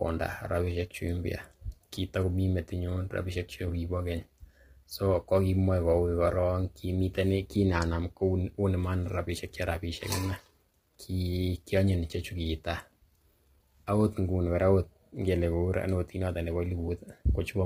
konda rabishek chu mpya kitogomi metinyun rabishek chukibo keny. So ko kimoe ko uiy korong kimeten ne kinanam kou nimanam rabishek che rabishek iney. Kiionyiny icheju ki tai agot nuni kora ot ngele kou notit noton nebo elibut ko chubo